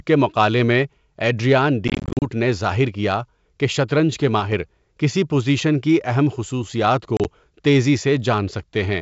کے مقالے میں، ایڈریان ڈی گروٹ نے ظاہر کیا کہ شطرنج کے ماہر کسی پوزیشن کی اہم خصوصیات کو تیزی سے جان سکتے ہیں۔